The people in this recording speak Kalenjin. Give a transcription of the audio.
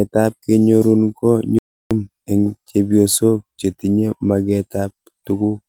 ab kenyorun ko nyumnyum, eng'chepyosok che tinye maget ab tuguk